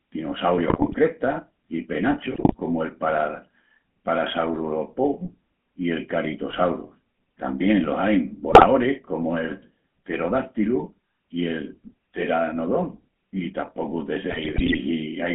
dinossaurius con crestas i penachus comu'l Para... Parasaurolophus i el Corythosaurus. I tamién los ain volaoris comu'l Pterodátilu i el Pteranodon. I tapocu te sé izil si